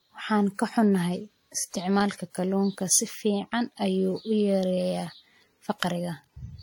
Waan ka xunahay, isticmaalka kalluunku si fiican ayuu u yareeyaa faqriga.